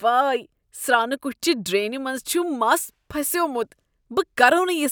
وٲے! سرٛانہٕ کٹھۍ چہ ڈرٛینہ منٛز چھ مس پھسیومت۔ بہٕ کرووٕ نہٕ یہ